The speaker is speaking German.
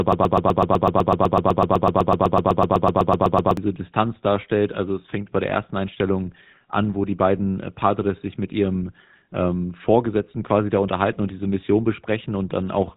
diese Distanz darstellt, also es fängt bei der ersten Einstellung an, wo die beiden äh, Padres sich mit ihrem ähm, Vorgesetzten quasi da unterhalten und diese Mission besprechen und dann auch